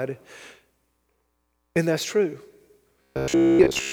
And that's true. That's true of me, it's true of